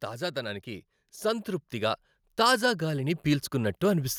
తాజాదనానికి సంతృప్తిగా, తాజా గాలిని పీల్చుకున్నట్టు అనిపిస్తోంది.